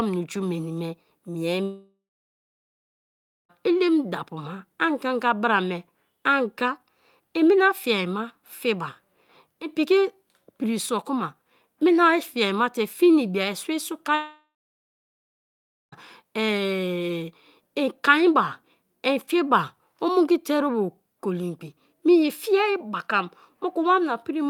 oju mime me mie elem dapu ma anga gan bra me anga, iminai fiai ma fie ba in piki prie so kuma mina fiai ma te fie ni biai si so kai i kan ba ifiba, omongite erebo kologbe; me fiai bakami mo ku wana prie